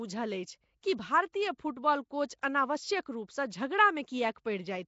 बुझल अछि कि भारतीय फुटबॉल कोच अनावश्यक रूपसँ झगड़ामे किएक पड़ि जाएत